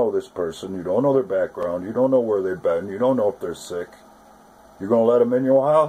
know this person, you don't know their background, you don't know where they've been, you don't know if they're sick, you're gonna let them in your